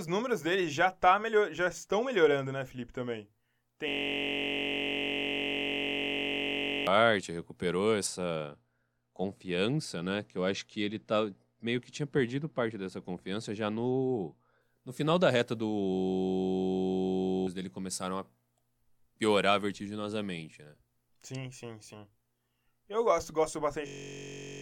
os números dele já, tá melhor, já estão melhorando, né, Felipe, também? Tem parte, recuperou essa confiança, né? Que eu acho que ele tá meio que tinha perdido parte dessa confiança já no, no final da reta do, dele começaram a piorar vertiginosamente, né? Sim, sim, sim. Eu gosto, gosto bastante